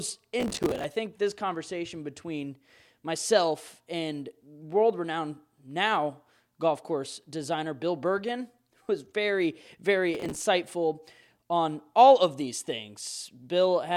into it, I think this conversation between myself and world renowned now golf course designer Bill Bergin was very, very insightful on all of these things. Bill had